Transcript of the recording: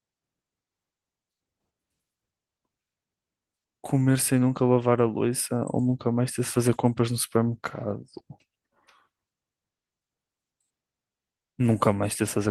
Comer sem nunca lavar a louça ou nunca mais ter de fazer compras no supermercado? Nunca mais ter de fazer